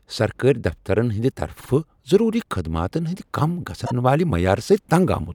سرکٲرۍ دفترن ہنٛد طرفہٕ ضروری خدماتن ہٕنٛد کم گژھن والہ معیارٕ سۭتۍ تنگ آمت۔